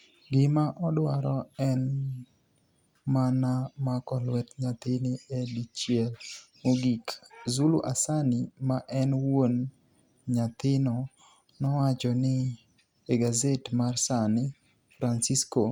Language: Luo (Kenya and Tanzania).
Gima odwaro eni mania mako lwet niyathini e dichiel mogik,' Zulu Asani ma eni wuoni niyathino nowacho ni e gaset mar Sani Franicisco